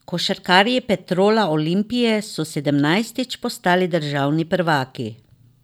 Košarkarji Petrola Olimpije so sedemnajstič postali državni prvaki.